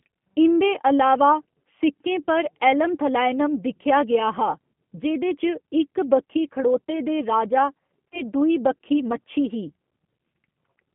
इं'दे अलावा, सिक्कें पर 'एल्लमथलैयनम' दिक्खेआ गेआ हा, जेह्‌‌‌दे च इक बक्खी खड़ोते दे राजा दूई बक्खी मच्छी ही।